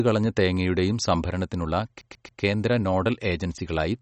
കളഞ്ഞ തേങ്ങയുടെയും സംഭരണത്തിനുള്ള കേന്ദ്ര നോഡൽ ഏജൻസികളായി